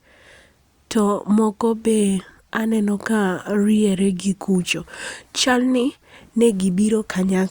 to moko be aneno ka riere gi kucha. Chalni ne gibiro kanyakla